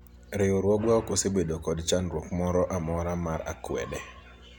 riwruogwa ok osebedo kod chandruok moro amora mar akwede